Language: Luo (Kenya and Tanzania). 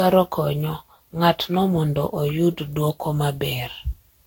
konyo ng’atno mondo oyud dwoko maber.